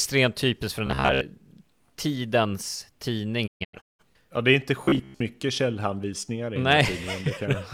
extremt typiskt för den här tidens tidningar. Ja, det är inte skitmycket källhänvisningar i Nej. tidningen, det kan, jag,